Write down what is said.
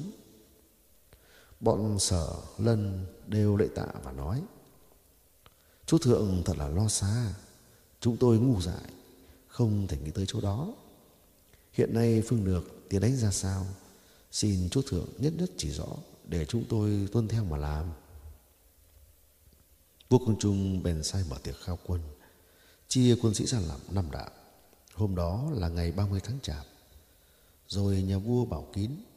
Bọn sở lân đều lệ tạ và nói Chú Thượng thật là lo xa Chúng tôi ngu dại Không thể nghĩ tới chỗ đó Hiện nay phương lược tiến đánh ra sao Xin chú Thượng nhất nhất chỉ rõ Để chúng tôi tuân theo mà làm vua công trung bèn sai mở tiệc khao quân, chia quân sĩ ra làm năm đạo. Hôm đó là ngày 30 tháng Chạp. Rồi nhà vua bảo kín